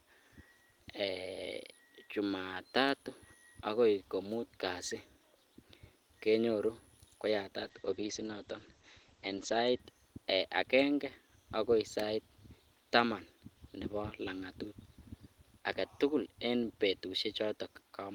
eeh jumatatu akoi komut kasi kenyoru koyatat ofisi noton en sait akeng'e akoi sait taman nebo lang'atut aketukul en betushechotok